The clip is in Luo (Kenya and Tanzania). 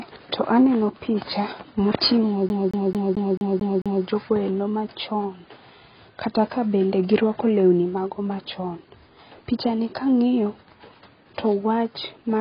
to aneno picha moting'o jogo endo machon kata ka bende girwako lewni mago machon. Pichani kang'iyo to wach mar